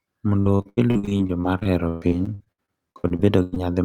Mondo okel winjo mar hero piny kod bedo gi nyadhi